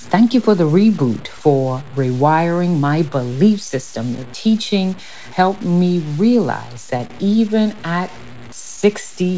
Thank you for the reboot, for rewiring my belief system. Your teaching helped me realize that even at 60